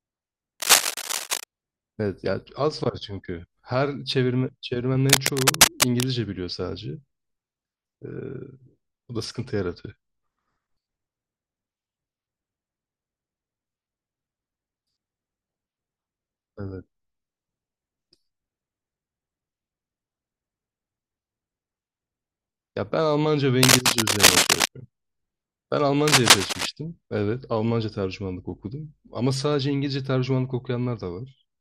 Evet, ya az var çünkü. Her çevirme, çevirmenlerin çoğu İngilizce biliyor sadece. Ee, bu da sıkıntı yaratıyor. Evet. Ya ben Almanca ve İngilizce üzerine şey yapıyorum. Ben Almancayı seçmiştim. Evet, Almanca tercümanlık okudum. Ama sadece İngilizce tercümanlık okuyanlar da var.